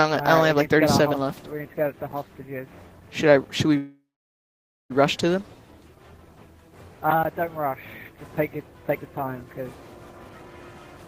I only, right, have like 37 left. We need to get to the hostages. Should I? Should we rush to them? Uh, don't rush. Just take it. Take the time, because.